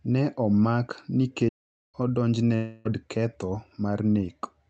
Ne omak nikech odonjne kod ketho mar nek.